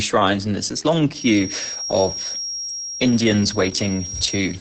shrines and there's this long queue of indians waiting to